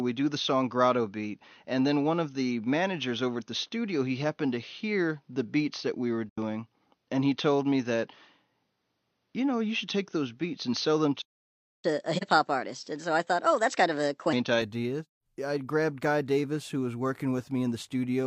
We do the song Grotto Beat, and then one of the managers over at the studio he happened to hear the beats that we were doing, and he told me that, you know, you should take those beats and sell them to a hip hop artist. And so I thought, oh, that's kind of a quaint idea. I grabbed Guy Davis, who was working with me in the studio,